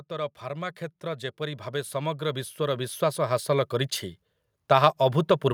ଭାରତର ଫାର୍ମା କ୍ଷେତ୍ର ଯେପରିଭାବେ ସମଗ୍ର ବିଶ୍ୱର ବିଶ୍ୱାସ ହାସଲ କରିଛି ତାହା ଅଭୂତପୂର୍ବ